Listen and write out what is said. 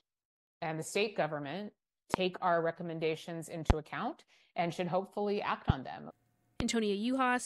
and the state government take our recommendations into account and should hopefully act on them. Antonia Juhasz